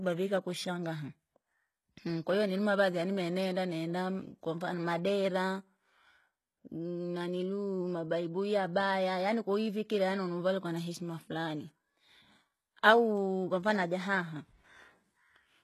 vi kakushangaha. kwahiyo nini mavazi yani yenenda nenda kwamfano madera, naniliuu mabaibui abaya yaani kowi vikire yaani novaluka na heshima fulani. Au kwamfano najahaha,